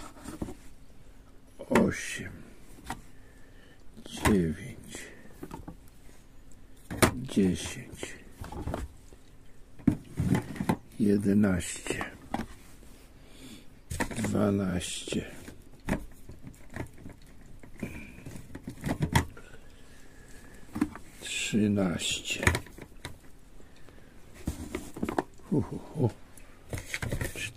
osiem, dziewięć, dziesięć. jedenaście, dwanaście, trzynaście,